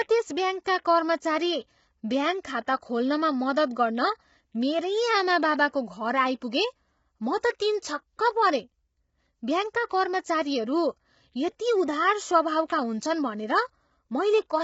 त्यस ब्याङ्कका कर्मचारी ब्याङ्क खाता खोल्नमा मद्दत गर्न मेरै आमाबाबाको घर आइपुगे म त तिनछक्क परेँ। ब्याङ्कका कर्मचारीहरू यति उदार स्वभावका हुन्छन् भनेर मैले